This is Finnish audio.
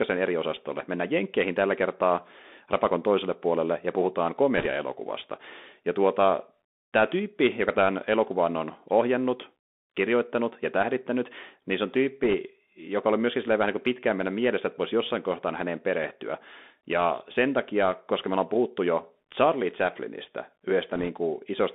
eri osastolle. Mennään Jenkkeihin tällä kertaa Rapakon toiselle puolelle ja puhutaan komediaelokuvasta. Ja tuota, tämä tyyppi, joka tämän elokuvan on ohjannut, kirjoittanut ja tähdittänyt, niin se on tyyppi, joka oli myöskin vähän niin kuin pitkään mennä mielessä, että voisi jossain kohtaan häneen perehtyä. Ja sen takia, koska me ollaan puhuttu jo Charlie Chaplinista, yhdestä niin kuin isosta